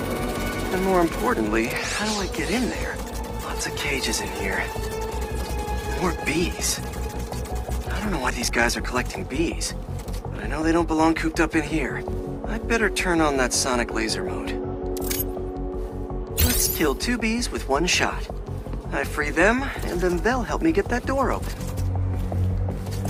And more importantly, how do I get in there? Lots of cages in here. More bees. I don't know why these guys are collecting bees, but I know they don't belong cooped up in here. I'd better turn on that sonic laser mode kill two bees with one shot. I free them, and then they'll help me get that door open.